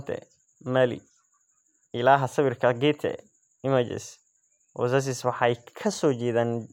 Kanté, (Mali) Ilaha sawirka, Getty Images. Wazaziis waxay ka soo jeedaan